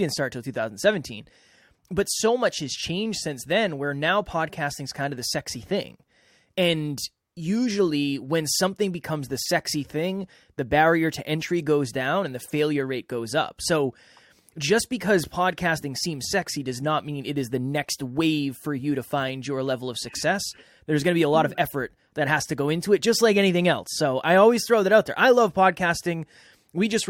didn't start till 2017, but so much has changed since then. Where now podcasting's kind of the sexy thing, and usually when something becomes the sexy thing, the barrier to entry goes down and the failure rate goes up. So just because podcasting seems sexy does not mean it is the next wave for you to find your level of success. There's going to be a lot of mm. effort that has to go into it, just like anything else. So I always throw that out there. I love podcasting. We just